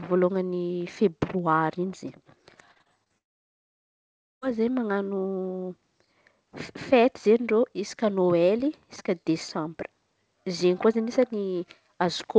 voalahany febroary in̈y izen̈y. izen̈y manan̈o fe- fety izen̈y reo isaky nôely isaky desambra izen̈y koa izen̈y isany azoko